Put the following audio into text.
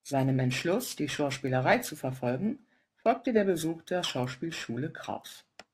Seinem Entschluss, die Schauspielerei zu verfolgen, folgte der Besuch der Schauspielschule Krauss.